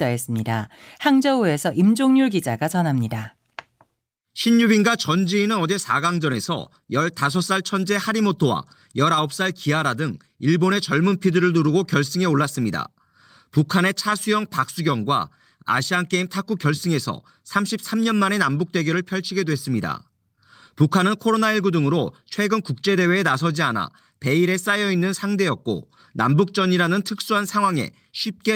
더했습니다. 항저우에서 임종률 기자가 전합니다. 신유빈과 전지희는 어제 4강전에서 15살 천재 하리모토와 19살 기아라 등 일본의 젊은 피드를 누르고 결승에 올랐습니다. 북한의 차수영 박수경과 아시안게임 탁구 결승에서 33년 만에 남북 대결을 펼치게 됐습니다. 북한은 코로나19 등으로 최근 국제대회에 나서지 않아 베일에 쌓여있는 상대였고 남북전이라는 특수한 상황에 쉽게